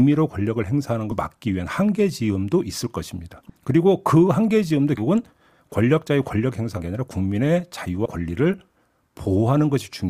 임의로 권력을 행사하는 막기 위한 한계지음도 있을 것입니다. 그리고 그 한계지음도 결국은 권력자의 권력 행사가 게 아니라 국민의 자유와 권리를 보호하는 것이